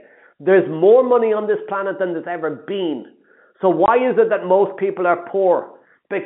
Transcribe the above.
There's more money on this planet than there's ever been. So why is it that most people are poor?